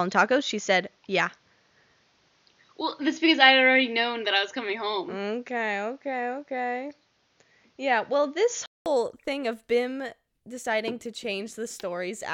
and tacos? She said, Yeah. Well, that's because I had already known that I was coming home. Okay, okay, okay. Yeah, well, this whole thing of Bim deciding to change the stories